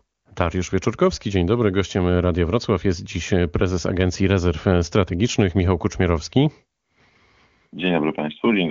Dariusz Wieczorkowski, dzień dobry. Gościem Radia Wrocław jest dziś prezes Agencji Rezerw Strategicznych Michał Kuczmierowski. Dzień dobry Państwu, dzień